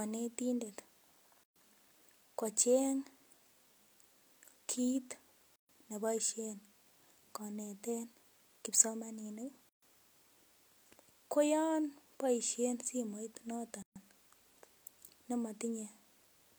konetindet kocheng kit neboisien koneten kipsomaninik ko yon boisien simoit noton nemotinye